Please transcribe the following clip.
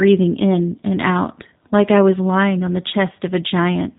breathing in and out like I was lying on the chest of a giant.